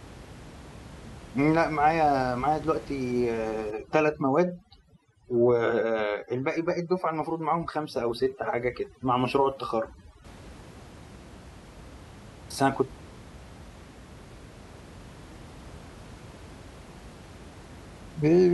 لا معايا معايا دلوقتي ثلاث مواد والباقي باقي الدفعة المفروض معاهم خمسة أو ستة حاجة كده مع مشروع التخرج بس أنا كنت